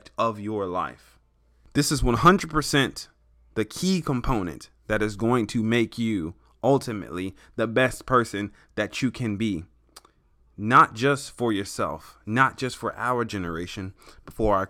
of your life. This is 100% the key component that is going to make you ultimately the best person that you can be. Not just for yourself, not just for our generation, but for our